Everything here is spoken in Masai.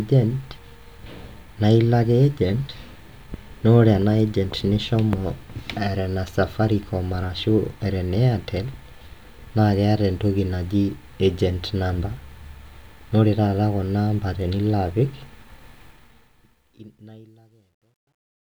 agent naa ilo ake agent naa ore ena agent nishomo era ene safaricom arashu era ene airtel naa keeta entoki naji agent number naa ore taata kuna ampa tenilo apik naa ilo ake mpesa